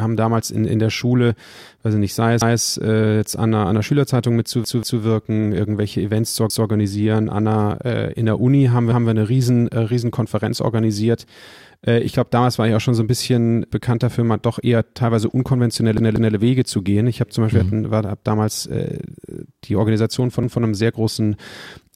haben damals in, in der Schule, weiß ich nicht, sei es äh, jetzt an einer, an einer Schülerzeitung mitzuwirken, irgendwelche Events zu organisieren. An einer, äh, in der Uni haben wir eine riesen, äh, riesen Konferenz organisiert. Äh, ich glaube, damals war ich auch schon so ein bisschen bekannt dafür, mal doch eher teilweise unkonventionelle Wege zu gehen. Ich habe zum Beispiel mhm. hatten, war, hab damals die Organisation von einem sehr großen